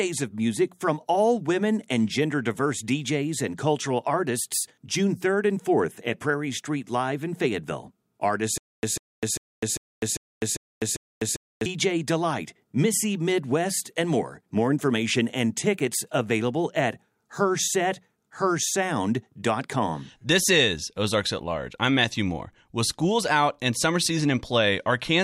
days of music from all women and gender diverse DJs and cultural artists June 3rd and 4th at Prairie Street Live in Fayetteville. Artists DJ Delight, Missy Midwest, and more. More information and tickets available at herset.com hersound.com. This is Ozarks at Large. I'm Matthew Moore. With schools out and summer season in play, Arkansans